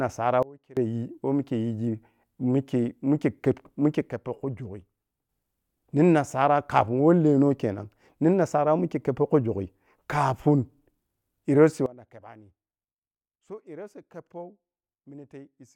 nasara woh khire yi woh mikhei yighi mikhi mikhin kep mikhe keppo khu jughu nin nasara kappa weh lelen khenan nin nasara weh watu keppo khujughu kappin erosi wan na khebbani so erosi keppou minate issi